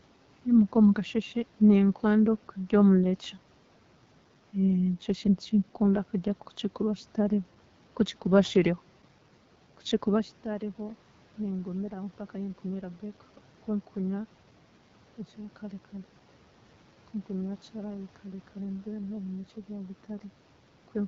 Niimuka omukasheeshe ninkunda okudya omunekye, nikyo kintu kinkukuda kudya kukikuba kitariho, kukikuba kiriho, kukikuba kitariho ningumiraho mpaka ahikunywera breakfa kunkunwya ekyakarekare, skukunywa chai karekare mbwenu omunekye gwagutariho